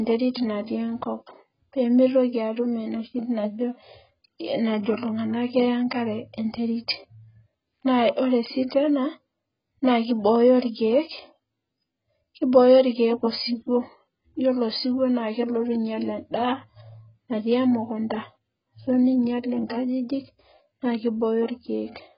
peemitoki atum enoshi najo iltung'anak eya enkare enterit Naa ore sii naa kibooyo ilkiek osiwuo, ore osiwuo naa kelotu ainyal en'daa natii emukunda nelotu ainyal inkajijik naakibooyo ilkiek